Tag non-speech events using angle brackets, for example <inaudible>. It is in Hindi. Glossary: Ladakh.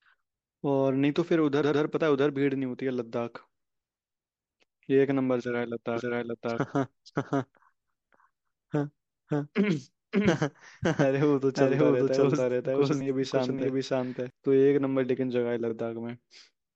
और नहीं तो फिर उधर पता है उधर भीड़ नहीं होती है लद्दाख ये एक नंबर जगह है लद्दाख <laughs> <laughs> अरे वो तो चलता रहता है वो कुछ नहीं अभी शांत है तो एक नंबर लेकिन जगह है लद्दाख में